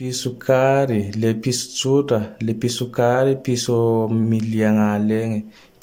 Piso kary le piso tsotra. Le piso kary, piso mily agnala egne.